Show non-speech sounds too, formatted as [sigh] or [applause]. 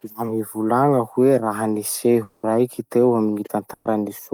Mba mivolagna hoe raha-niseho raiky teo amy gny tantaran'i [noise]